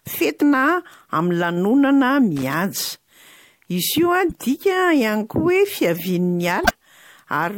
fentina am'lanonana mihaja. Izy io a midika ihany koa hoe fiavian'ny Ary